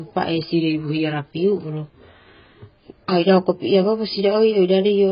bo pa'eesirei bo hiarapiu'oro. A oira hokopi'ebaa bo sira'oi oiraarei